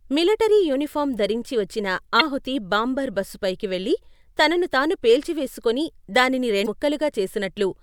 military uniform ధరించి వచ్చిన ఆత్మాహుతి బాంబర్ బస్సుపైకి వెళ్లి, తనను తాను పేల్చివేసుకుని దానిని రెండు ముక్కలుగా చేసినట్లు